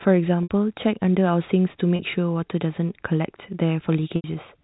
for example check under our sinks to make sure water doesn't collect there from leakages